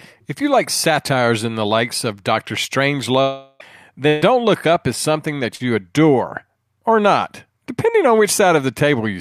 If you like satires in the likes of Dr. Strangelove, then Don't Look Up is something that you adore, or not, depending on which side of the table you